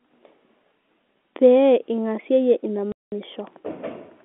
pee eingaseyie ina manyisho